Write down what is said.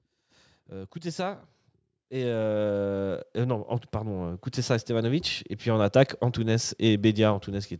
ça. Et euh, euh, non, pardon, Écoutez euh, et Stevanovic. Et puis en attaque, Antunes et Bedia. Antunes qui